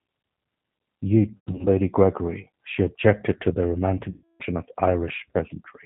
Yeats and Lady Gregory, she objected to their romantic version of Irish peasantry.